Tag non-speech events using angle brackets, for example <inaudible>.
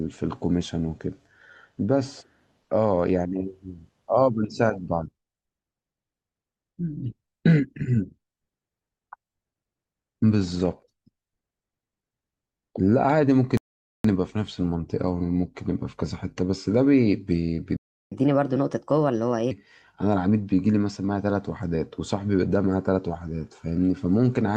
في الكوميشن وكده بس اه يعني اه بنساعد بعض <clears throat> بالظبط لا عادي ممكن يبقى في نفس المنطقة وممكن يبقى في كذا حتة بس ده بي بي بيديني برضو نقطة قوة اللي هو ايه انا العميد بيجي لي مثلا معايا ثلاث وحدات وصاحبي ده معاه ثلاث وحدات فاهمني فممكن